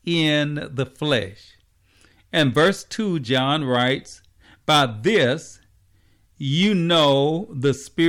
in the flesh. In verse 2, John writes, By this you know the Spirit